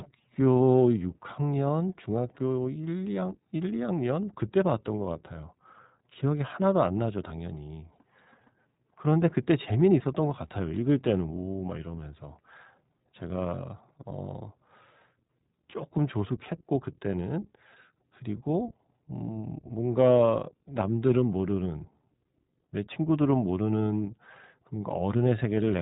중학교 6학년, 중학교 1, 2학, 1, 2학년 그때 봤던 것 같아요. 기억이 하나도 안 나죠, 당연히. 그런데 그때 재미는 있었던 것 같아요. 읽을 때는 오막 이러면서 제가 어 조금 조숙했고 그때는 그리고 음 뭔가 남들은 모르는 내 친구들은 모르는 그 뭔가 어른의 세계를